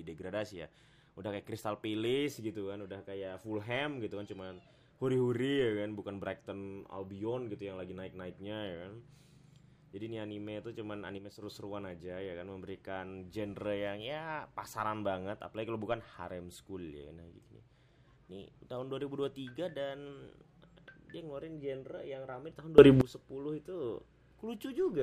degradasi ya udah kayak Crystal Palace gitu kan udah kayak Fulham gitu kan cuman huri-huri ya kan bukan Brighton Albion gitu yang lagi naik-naiknya ya kan jadi ini anime itu cuman anime seru-seruan aja ya kan memberikan genre yang ya pasaran banget apalagi kalau bukan harem school ya nah gini. Nih tahun 2023 dan dia ngeluarin genre yang rame tahun 2010 itu lucu juga